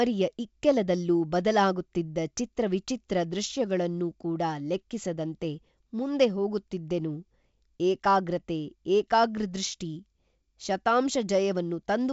ದಾರಿಯ ಇಕ್ಕೆಲದಲ್ಲೂ ಬದಲಾಗುತ್ತಿದ್ದ ಚಿತ್ರವಿಚಿತ್ರ ದೃಶ್ಯಗಳನ್ನು ಕೂಡಾ ಲೆಕ್ಕಿಸದಂತೆ ಮುಂದೆ ಹೋಗುತ್ತಿದ್ದೆನು ಏಕಾಗ್ರತೆ ಏಕಾಗ್ರದೃಷ್ಟಿ ಶತಾಂಶ ಜಯವನ್ನು